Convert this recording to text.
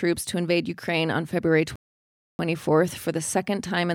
troops to invade Ukraine on February 24th for the second time in